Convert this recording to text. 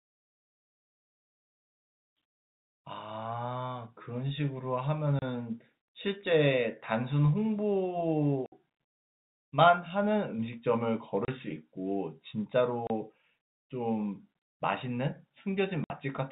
아, 그런 식으로 하면은, 실제 단순 홍보만 하는 음식점을 걸을 수 있고, 진짜로 좀 맛있는? 숨겨진 맛집 같은